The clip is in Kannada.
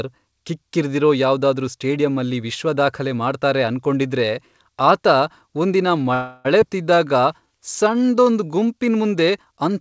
ಕಿಕ್ಕಿರ್ದಿರೋ ಯಾವ್ದಾದ್ರೂ ಸ್ಟೇಡಿಯಮ್ಮಲ್ಲಿ ವಿಶ್ವದಾಖಲೆ ಮಾಡ್ತಾರೆ ಅನ್ಕೊಂಡಿದ್ರೆ ಆತ ಒಂದಿನ ಮಳೆ ಬರ್ತಿದ್ದಾಗ ಸಣ್ದೊಂದ್ ಗುಂಪಿನ್ ಮುಂದೆ ಅಂಥ